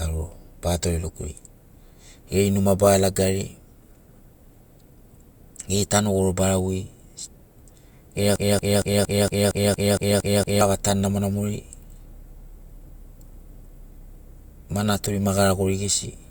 logo bara torelogori geri numa ba lagari geri tano goro bara voi geregari vaga tanu namo namori ma naturi ma garagori gesi